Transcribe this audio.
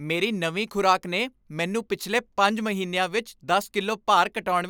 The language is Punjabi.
ਮੇਰੀ ਨਵੀਂ ਖ਼ੁਰਾਕ ਨੇ ਮੈਨੂੰ ਪਿਛਲੇ ਪੰਜ ਮਹੀਨਿਆਂ ਵਿੱਚ ਦਸ ਕਿਲੋ ਭਾਰ ਘਟਾਉਣ